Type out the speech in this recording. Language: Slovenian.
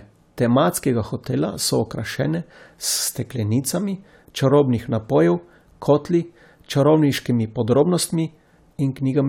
tematskega hotela so okrašene s steklenicami čarobnih napojev, kotli, čarovniškimi podrobnostmi in knjigami